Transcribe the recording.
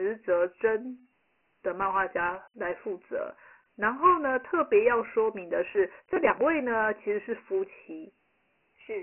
泽真，的漫画家来负责。然后呢，特别要说明的是，这两位呢其实是夫妻，是